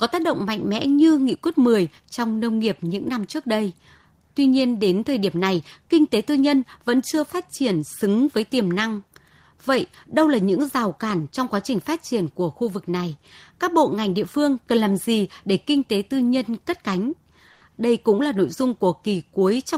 có tác động mạnh mẽ như Nghị quyết 10 trong nông nghiệp những năm trước đây. Tuy nhiên, đến thời điểm này, kinh tế tư nhân vẫn chưa phát triển xứng với tiềm năng Vậy, đâu là những rào cản trong quá trình phát triển của khu vực này? Các bộ ngành địa phương cần làm gì để kinh tế tư nhân cất cánh? Đây cũng là nội dung của kỳ cuối trong